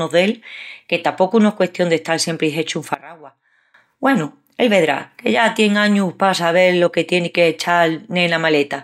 conocel. Que tapocu no es custión d'estal siempri hechu un farraguas. Güenu, él vedrá, que ya tien añus pa sabel lo que tieni qu'echal ena maleta.